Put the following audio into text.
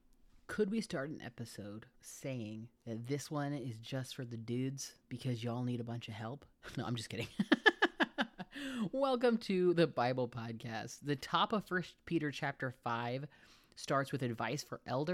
Could we start an episode saying that this one is just for the dudes because y'all need a bunch of help? No, I'm just kidding. Welcome to the Bible podcast. The top of First Peter chapter 5 starts with advice for elders